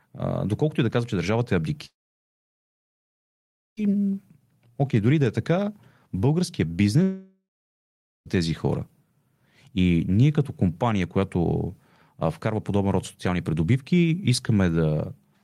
А, доколкото и да казва, че държавата е абдикирала, окей, дори да е така, българският бизнес тези хора. И ние като компания, която а, вкарва подобен род социални придобивки, искаме да,